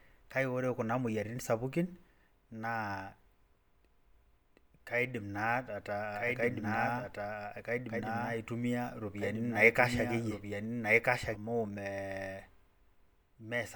kake ore duo moyiaritin sapukin